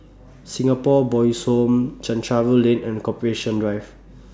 Singapore Boys' Home Chencharu Lane and Corporation Drive